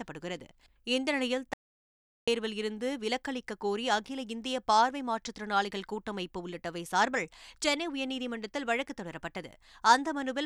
நடத்தப்படுகிறது இந்த நிலையில் தேர்வில் இருந்து விலக்களிக்க கோரி அகில இந்திய பார்வை மாற்றுத்திறனாளிகள் கூட்டமைப்பு உள்ளிட்டவை சார்பில் சென்னை உயர்நீதிமன்றத்தில் வழக்கு தொடரப்பட்டது அந்த மனுவில்